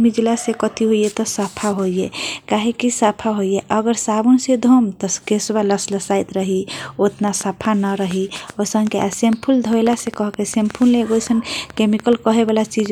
मिजलासे कथी होइए सफा होइए काहेकी सफा होइए अगर साबुन से धोम केस लस ल साइत रही ओतना साफा नरही असांख्य स्याम्पु से धोइला से उने ऐसन केमिकल कहेबला चिजबा